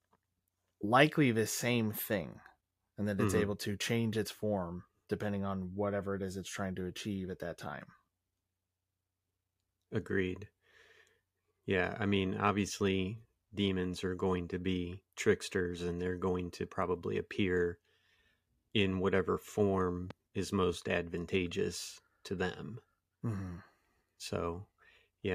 likely the same thing and that it's mm-hmm. able to change its form depending on whatever it is it's trying to achieve at that time agreed yeah i mean obviously demons are going to be tricksters and they're going to probably appear in whatever form is most advantageous to them. Mm-hmm. So, yeah,